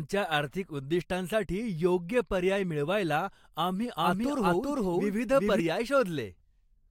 आमच्या आर्थिक उद्दिष्टांसाठी योग्य पर्याय मिळवायला आम्ही आतुर होऊन विविध पर्याय शोधले.